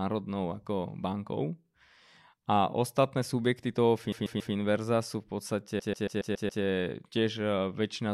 národnou ako bankou. A ostatné subjekty toho Finverza sú v podstate tiež e, väčšina